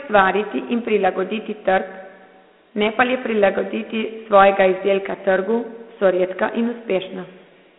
ustvariti in prilagoditi trg, ne pa le prilagoditi svojega izdelka trgu, so redka in uspešna.